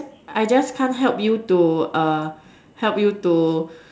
I just can't help you to help you to